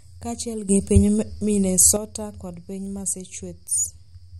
kaachiel gi piny Minnesota kod piny Massachusetts.